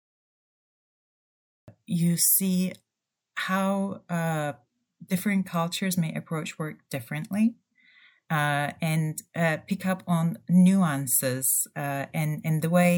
you see how uh, different cultures may approach work differently. Uh, and uh, pick up on nuances and, and the way